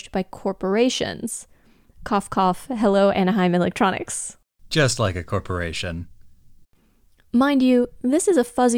by corporations. Cough cough, hello Anaheim Electronics. Just like a corporation. Mind you, this is a fuzzier